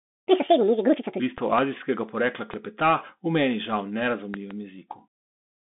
Pri sosednji mizi gručica turistov azijskega porekla klepeta v meni žal nerazumljivem jeziku.